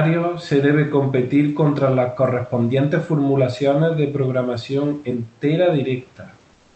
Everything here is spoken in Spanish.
escenarios, se debe competir contra las correspondientes formulaciones de programación entera directa.